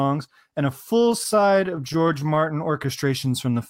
songs, and a full side of George Martin orchestrations from the